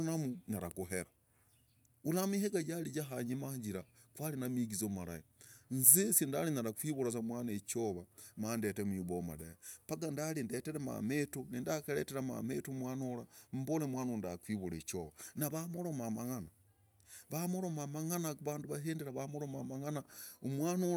nyara kohera ula mmihiga jari jahanyimara kwari namigizu marahi nnzi sindari nyara kwivura umwana ichova mandete mwiboma da paga ndari ndetere mamitu nindakaretera mamitu mwnauram. mmbole. mwanuyu ndakwivura ichova. navamoroma mang'ana. vamoroma mang'ana vandu vahindira vamoroma mang'ana, vamoroma mang'ana vamoroma mang'ana vandu vahindira vamoroma mang'ana umwanaura